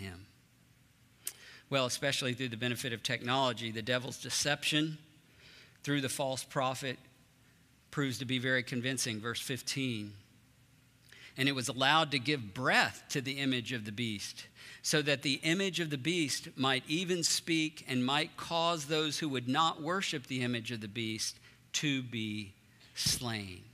him. Well, especially through the benefit of technology, the devil's deception through the false prophet proves to be very convincing. Verse 15. And it was allowed to give breath to the image of the beast, so that the image of the beast might even speak and might cause those who would not worship the image of the beast to be slain.